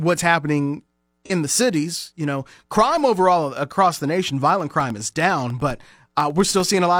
what's happening in the cities. You know, crime overall across the nation, violent crime is down, but uh, we're still seeing a lot